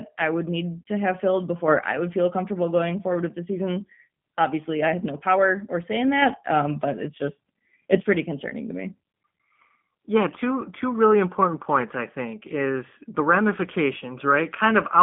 I would need to have filled before I would feel comfortable going forward with the season obviously I have no power or say in that, um, but it's just it's pretty concerning to me. Yeah, two two really important points I think is the ramifications, right? Kind of